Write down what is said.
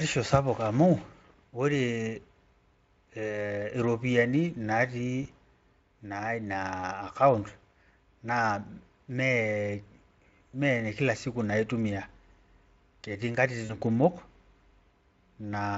batisho sapuk amu ore iropiyiani natii naa ina account mee mee ine kila siku naitumiayiay. ketii nkatitin kumok